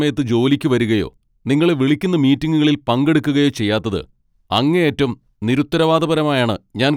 ജോലിക്ക് വരുകയോ നിങ്ങളെ വിളിക്കുന്ന മീറ്റിംഗുകളിൽ പങ്കെടുക്കുകയോ ചെയ്യാത്തത് അങ്ങേയറ്റം നിരുത്തരവാദപരമായാണ് ഞാൻ